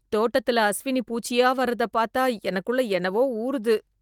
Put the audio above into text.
தோட்டத்துல அஸ்வினி பூச்சியா வர்றதை பார்த்தா எனக்குள்ள என்னவோ ஊறுது